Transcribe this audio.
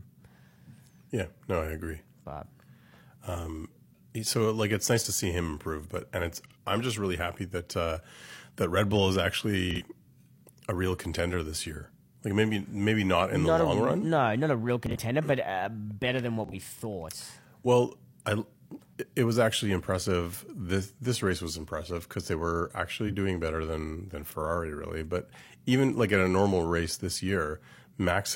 Yeah. No, I agree. But. Um, so like it's nice to see him improve, but and it's I'm just really happy that uh, that Red Bull is actually a real contender this year. Like maybe maybe not in not the long a, run. No, not a real contender, but uh, better than what we thought. Well, I it was actually impressive. This this race was impressive because they were actually doing better than than Ferrari really. But even like at a normal race this year, Max